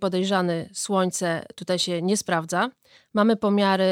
podejrzany, Słońce, tutaj się nie sprawdza. Mamy pomiary